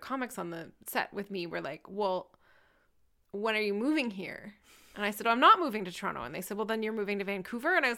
comics on the set with me were like, Well, when are you moving here? And I said, oh, I'm not moving to Toronto. And they said, Well, then you're moving to Vancouver. And I was